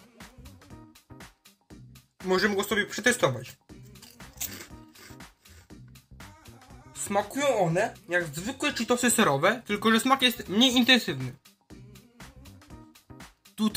Możemy go sobie przetestować. Smakują one jak zwykłe czytosy serowe, tylko że smak jest mniej intensywny. Tutaj